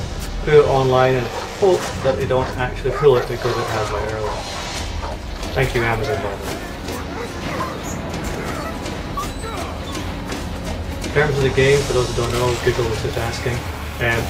put it online, and hope that they don't actually pull it because it has out early. Thank you, Amazon, by the way. In terms of the game, for those who don't know, Google was just asking. Um,